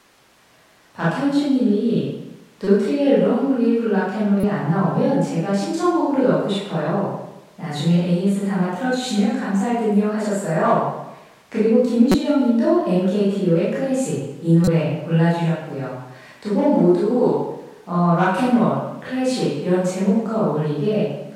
박현주 님이 도트리의 롱 리브 락앤롤이 안 나오면 제가 신청곡으로 넣고 싶어요. 나중에 AS 삼아 틀어주시면 감사할 듯요 하셨어요. 그리고 김주영 님도 MKTO의 클래식 이 노래 골라주셨고요. 두 곡 모두 어, 락앤롤, 클래식 이런 제목과 어울리게